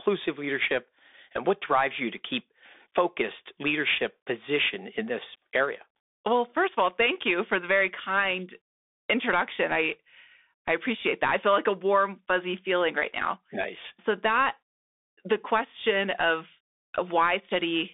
inclusive leadership and what drives you to keep focused leadership position in this area? Well, first of all, thank you for the very kind introduction. I I appreciate that. I feel like a warm, fuzzy feeling right now. Nice. So that the question of, of why study